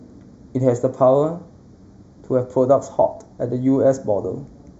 it has the power to have products halt at the U S border